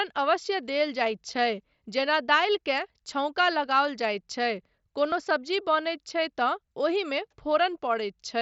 अवश्य देल जाइत छै जेना दालिकेँ छौङ्का लगाओल जाइत छै, कोनो सब्जी बनैत छै तँ ओहिमे फोरन पड़ैत छै।